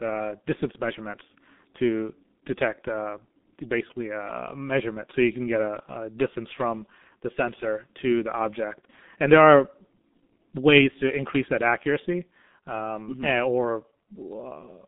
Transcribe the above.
uh, distance measurements to detect uh, basically a uh, measurement. So you can get a, a distance from the sensor to the object, and there are ways to increase that accuracy um, mm-hmm. and, eh, or uh,